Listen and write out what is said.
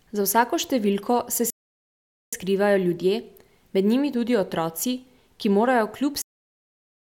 Za vsako številko se skrivajo ljudje, med njimi tudi otroci, ki morajo kljub